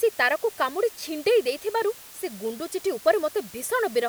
ତାରକୁ କାମୁଡ଼ି ଛିଣ୍ଡେଇ ଦେଇଥିବାରୁ ସେ ଗୁଣ୍ଡୁଚିଟି ଉପରେ ମୋତେ ଭୀଷଣ